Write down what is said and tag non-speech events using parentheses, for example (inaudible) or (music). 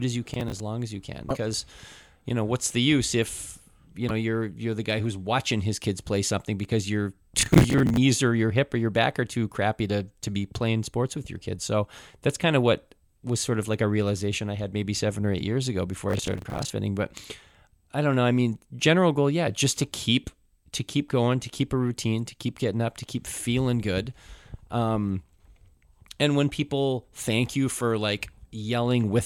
as you can, as long as you can. Because you know what's the use if you know you're you're the guy who's watching his kids play something because your (laughs) your knees or your hip or your back are too crappy to to be playing sports with your kids. So that's kind of what was sort of like a realization I had maybe seven or eight years ago before I started crossfitting. But I don't know. I mean, general goal, yeah, just to keep to keep going, to keep a routine, to keep getting up, to keep feeling good. Um, and when people thank you for like yelling with